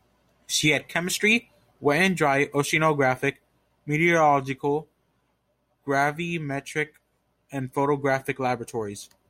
She had chemistry, wet and dry oceanographic, meteorological, gravimetric, and photographic laboratories.